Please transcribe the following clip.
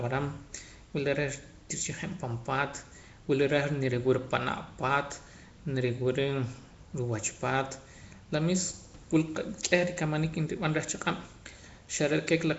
nab'aram wula reh tiricha'jeem pan paat wula reh niriwura panaa' paat niriwura ruwach paat la miis wul qa' k'eh rikamaniik nrib'an reh chaq'ab' xa re' keek